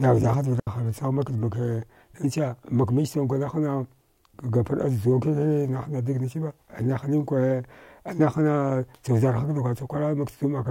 navjarhad vjarha nachg makda make che makmichtan kwa nahana gaparəaz juwa kike nahna dagna chiba ai nahanninkwa anahana vjarhakda kwarchag kwakwara makte jam makarnda